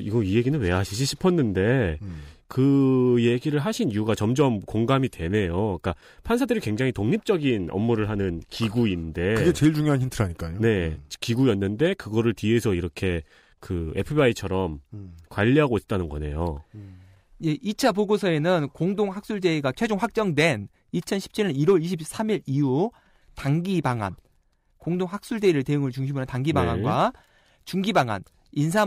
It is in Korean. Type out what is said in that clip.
이거 이 얘기는 왜 하시지 싶었는데 음. 그 얘기를 하신 이유가 점점 공감이 되네요. 그러니까 판사들이 굉장히 독립적인 업무를 하는 기구인데 그게 제일 중요한 힌트라니까요. 네, 음. 기구였는데 그거를 뒤에서 이렇게 그 FBI처럼 음. 관리하고 있다는 거네요. 예, 2차 보고서에는 공동학술제의가 최종 확정된 2017년 1월 23일 이후 단기 방안, 공동 학술 대회를 대응을 중심으로 한 단기 네. 방안과 네. 중기 방안 인사모